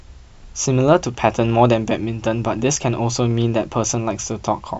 similar to pattern more than badminton but this can also mean that person likes to talk cock